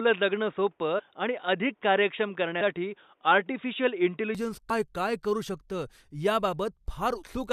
जगणं सोपं आणि अधिक कार्यक्षम करण्यासाठी आर्टिफिशियल इंटेलिजन्स काय काय करु शकतं याबाबत फार उत्सुक